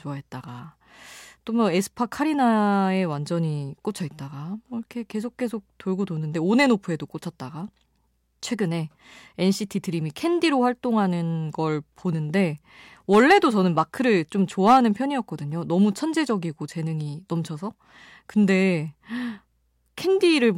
좋아했다가 또뭐 에스파 카리나에 완전히 꽂혀 있다가 뭐 이렇게 계속 계속 돌고 도는데 온앤오프에도 꽂혔다가 최근에 NCT 드림이 캔디로 활동하는 걸 보는데 원래도 저는 마크를 좀 좋아하는 편이었거든요. 너무 천재적이고 재능이 넘쳐서. 근데 캔디를